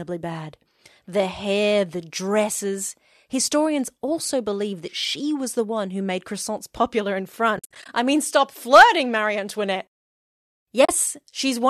bad. The hair, the dresses, Historians also believe that she was the one who made croissants popular in France. I mean, stop flirting, Marie Antoinette! Yes, she's one